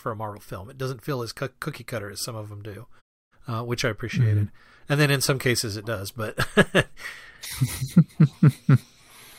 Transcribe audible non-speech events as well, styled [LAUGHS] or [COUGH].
for a Marvel film. It doesn't feel as cookie cutter as some of them do, uh, which I appreciated. Mm-hmm. And then in some cases it does, but. [LAUGHS] [LAUGHS]